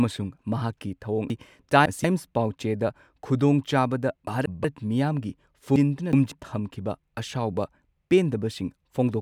ꯑꯃꯁꯨꯡ ꯃꯍꯥꯛꯀꯤ ꯊꯧꯑꯣꯡ ꯑꯁꯤ ꯇꯥꯏꯝꯁ ꯄꯥꯎꯆꯦꯗ ꯈꯨꯗꯣꯡꯆꯥꯕꯗ ꯚꯥꯔꯠ ꯃꯤꯌꯥꯝꯒꯤ ꯐꯨꯝꯖꯤꯟꯗꯨꯅ ꯊꯝꯈꯤꯕ ꯑꯁꯥꯎꯕ ꯄꯦꯟꯗꯕꯁꯤꯡ ꯐꯣꯡꯗꯣꯛꯄꯅꯤ